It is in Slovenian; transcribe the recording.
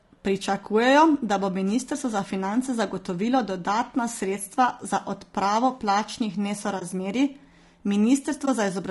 Pričakujejo, da bo ministrstvo za finance zagotovilo dodatna sredstva za odpravo plačnih nesorazmerij, ministrstvo za